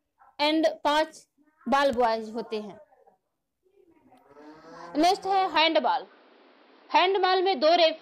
and पांच ball boys होते हैं नेक्स्ट है हैंडबॉल हैंडबॉल में दो रेफरी